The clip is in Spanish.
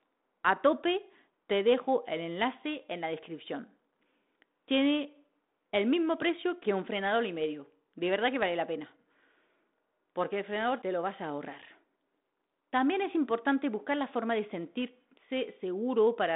a tope, te dejo el enlace en la descripción. Tiene el mismo precio que un frenador y medio. De verdad que vale la pena porque el frenador te lo vas a ahorrar. También es importante buscar la forma de sentirse seguro para